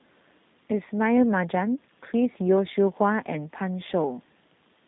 Ismail Marjan Chris Yeo Siew Hua and Pan Shou